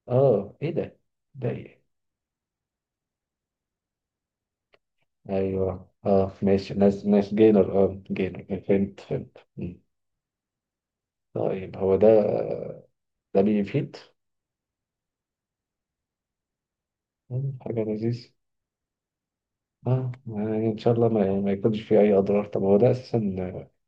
اه ايه ده ده ايه ايوه اه ماشي ناس ناس جينر اه جينر فهمت فهمت مم. طيب هو ده ده بيفيد مم، حاجة لذيذة اه يعني ان شاء الله ما, ما يكونش فيه اي اضرار طب هو ده اساسا